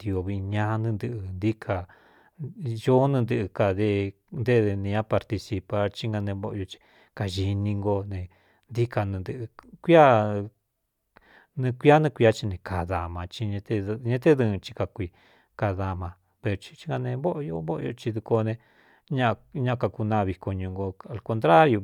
kantiovi ñanɨ ntɨꞌɨ̄ ntíí ka īoó nɨ ntɨꞌɨ kade nté d nīa partisipar í ngane móꞌoyo e kaxi ni ngó ne ntí ka nɨntɨꞌɨ̄ kuia nɨɨ̄ kuiá nɨɨ kuia chi ne kaadama i eñe te dɨɨn chi kakui ka dama vertsí nga ne óꞌ i vóꞌo io i dɨko ne ñaꞌa kakunáa viko ñūu nko al cōntrariu